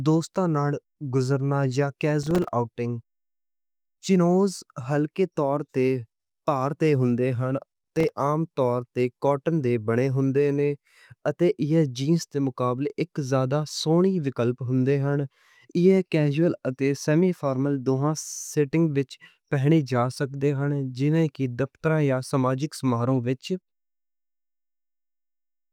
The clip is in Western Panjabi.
دوستاں نال گزارنا، آؤٹنگز۔ چینوز ہلکے طور تے عام طور تے کاٹن دے بنے ہندے نیں۔ اتے ایہہ جینز دے مقابلے اک زیادہ سونی وِکَلپ ہندے ہن۔ ایہہ کیژول اتے سیمی فرمل دوہاں سیٹنگاں وچ پائیاں جا سکدیاں نیں۔